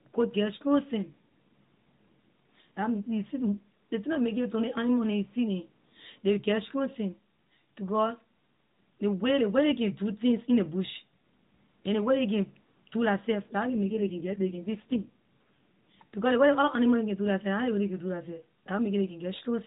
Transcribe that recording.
goat get strong scent la why make it you see some ley thing la make it some ley animal neh you see neh ley get strong scent because ley way ley ley can do things in ley bush and ley way ley can do la self la why can make it ley can be stink because ley way ley other animal neh can do la seh na how ley one neh can do la seh la why make it ley can get strong